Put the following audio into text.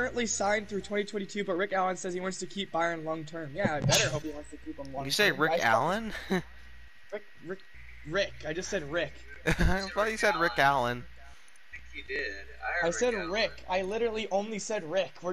currently signed through 2022, but Rick Allen says he wants to keep Byron long term. Yeah, I better hope he wants to keep him long. You say Rick I Allen? Thought... Rick, Rick, Rick. I just said Rick. I thought you said Rick Allen. I, I said Rick, Rick. I literally only said Rick. Where'd